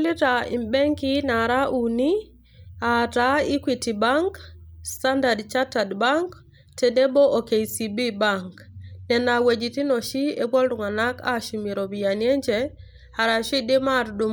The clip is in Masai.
Adolita ibenki nara uni, ata equity bank, standard chartad bank, tenebo o kcb bank, nena iweujitin oshi epuo iltungana ashumie iropiani enche, arashu indim atundum